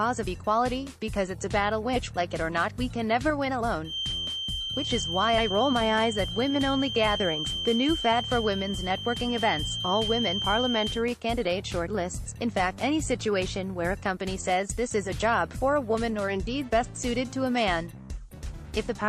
cause of equality, because it's a battle which, like it or not, we can never win alone which is why I roll my eyes at women-only gatherings, the new fad for women's networking events, all-women parliamentary candidate shortlists, in fact any situation where a company says this is a job for a woman or indeed best suited to a man. If the